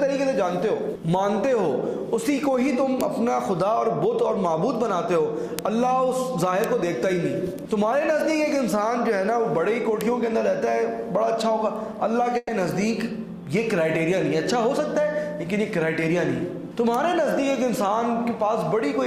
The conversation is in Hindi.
तरीके से जानते हो मानते हो उसी को ही तुम अपना खुदा और बुत और मबूद बनाते हो अल्लाह उस जाहिर को देखता ही नहीं तुम्हारे नज़दीक एक इंसान जो है ना वो बड़े ही कोठियों के अंदर रहता है बड़ा अच्छा होगा अल्लाह नज़दीक ये क्राइटेरिया नहीं अच्छा हो सकता है लेकिन ये क्राइटेरिया नहीं तुम्हारे नज़दीक एक इंसान के पास बड़ी कोई